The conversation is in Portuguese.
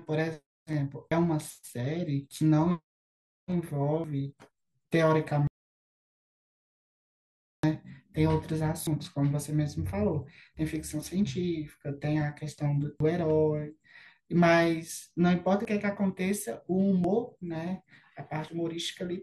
por exemplo, é uma série que não envolve teoricamente, né? Tem outros assuntos, como você mesmo falou. Tem ficção científica, tem a questão do, do herói, mas não importa que é que aconteça, o humor, né? A parte humorística ali